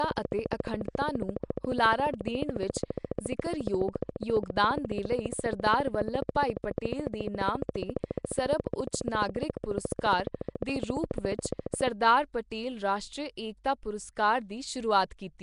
ਅਤੇ ਅਖੰਡਤਾ ਨੂੰ ਹੁਲਾਰਾ ਦੇਣ ਵਿੱਚ ਜ਼ਿਕਰਯੋਗ ਯੋਗਦਾਨ ਦੇ ਲਈ ਸਰਦਾਰ ਵੱਲਭ ਭਾਈ ਪਟੇਲ ਦੇ ਨਾਮ ਤੇ ਸਰਬਉੱਚ ਨਾਗਰਿਕ ਪੁਰਸਕਾਰ ਦੇ ਰੂਪ ਵਿੱਚ ਸਰਦਾਰ ਪਟੇਲ ਰਾਸ਼ਟਰੀ ਏਕਤਾ ਪੁਰਸਕਾਰ ਦੀ ਸ਼ੁਰੂਆਤ ਕੀਤੀ